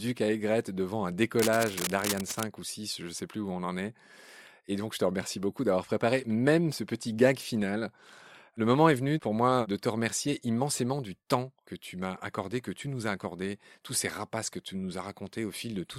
duc à Aigrette devant un décollage d'Ariane 5 ou 6, je ne sais plus où on en est. Et donc, je te remercie beaucoup d'avoir préparé même ce petit gag final. Le moment est venu pour moi de te remercier immensément du temps que tu m'as accordé, que tu nous as accordé, tous ces rapaces que tu nous as racontés au fil de tous